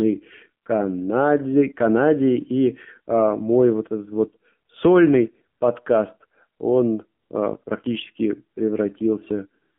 Канаде, Канаде и а, мой вот этот вот сольный подкаст, он а, практически превратился